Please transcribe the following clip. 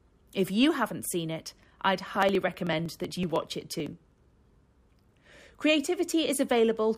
If you haven't seen it, I'd highly recommend that you watch it too. Creativity is available